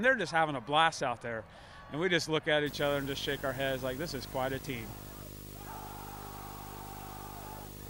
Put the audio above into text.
they're just having a blast out there. And we just look at each other and just shake our heads like, this is quite a team.